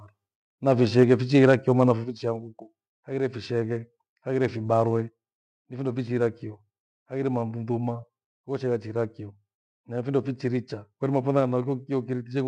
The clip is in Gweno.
mara. Na visheghe vichira kio maana vichianguiku haghire visheghe, haghire vibarue ni vindo vichira kio. Haghire mambumboma woche wachiira kio na vindo vichiricha kwerima fona na kokio kerikishe kerindishe